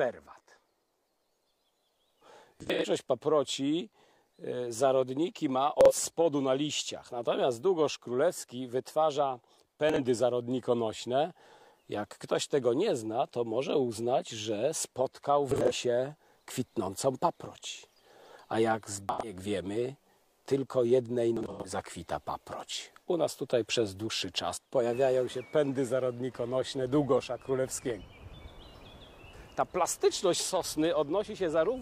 rezerwat. Większość paproci e, zarodniki ma od spodu na liściach, natomiast długosz królewski wytwarza pędy zarodnikonośne. Jak ktoś tego nie zna, to może uznać, że spotkał w lesie kwitnącą paproć. A jak z bajek wiemy, tylko jednej nocy zakwita paproć. U nas tutaj przez dłuższy czas pojawiają się pędy zarodnikonośne Długosza Królewskiego ta plastyczność sosny odnosi się zarówno